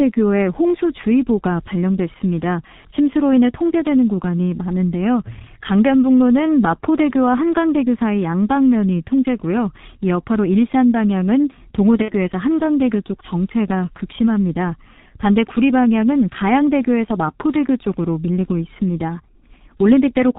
홍수주의보가 발령됐습니다. 침수로 인해 통제되는 구간이 많은데요. 강변북로는 마포대교와 한강대교 사이 양방면이 통제고요. 이 여파로 일산 방향은 동호대교에서 한강대교 쪽 정체가 극심합니다. 반대 구리 방향은 가양대교에서 마포대교 쪽으로 밀리고 있습니다. 올림픽대로